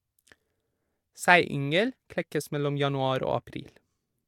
Seiyngel klekkes mellom januar og april.